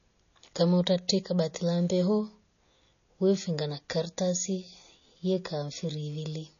Kama utate kabate lambe huu wefunga na karatasi yeka ka mfiri ivili